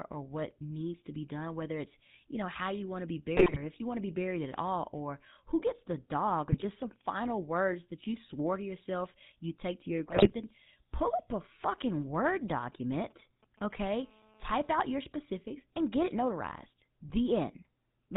or what needs to be done, whether it's you know how you want to be buried or if you want to be buried at all, or who gets the dog, or just some final words that you swore to yourself you take to your grave, then pull up a fucking word document, okay? Type out your specifics and get it notarized. The end.